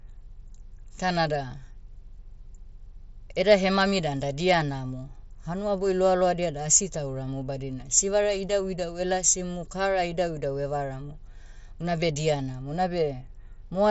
Tana da, eda hemami dan da dia namo. Hanuaboi loaloadia da asi tauramu badina sivarai idauidau elasimu kara idauidau evaramu. Unabe dia namo, nabe, moale